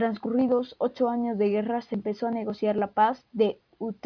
Transcurridos ocho años de guerra se empezó a negociar la Paz de